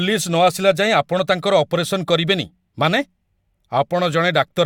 Police ନ ଆସିଲା ଯାଏଁ ଆପଣ ତାଙ୍କର ଅପରେସନ୍ କରିବେନି, ମାନେ? ଆପଣ ଜଣେ ଡାକ୍ତର